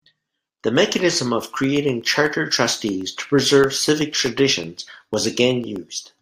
The mechanism of creating charter trustees to preserve civic traditions was again used.